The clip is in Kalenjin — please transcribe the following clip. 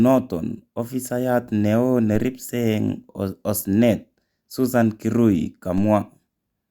noton ,"ofisayat neo neribse eng osnet, susan kirui kamwa.